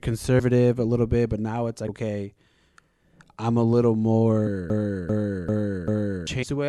conservative a little bit, but now it's like, okay, I'm a little more. change the way